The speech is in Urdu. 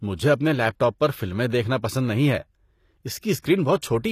مجھے اپنے لیپ ٹاپ پر فلمیں دیکھنا پسند نہیں ہے۔ اس کی اسکرین بہت چھوٹی